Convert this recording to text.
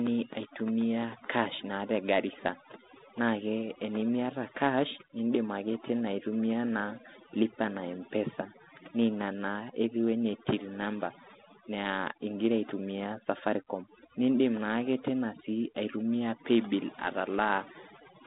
aitumiya cash naata e Garisa naa tenimiata cash indim ake aitumia lipa na empesa naa ina naa ingira aitumiya till ingira aitumiya safaricom naa indii naa aitumiya paybill atalaa